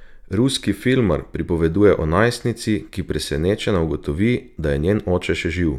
Ruski filmar pripoveduje o najstnici, ki presenečena ugotovi, da je njen oče še živ.